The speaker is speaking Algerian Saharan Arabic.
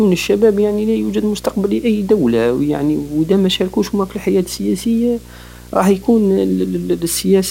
الشباب يعني لايوجد مستقبل لاي دولة ويعني ادا ماشاركوش هما في الحياة السياسية راح يكون ال- السياسات